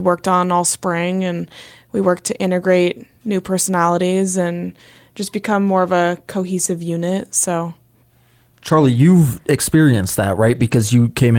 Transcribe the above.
worked on all spring and we worked to integrate new personalities and just become more of a cohesive unit so charley you've experienced that right because you came